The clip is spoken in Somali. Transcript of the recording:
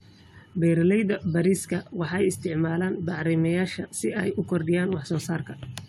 Beeralayda bariiska waxay isticmaalaan bacrimiyeyaasha si ay u kordhiyaan wax soo saarka.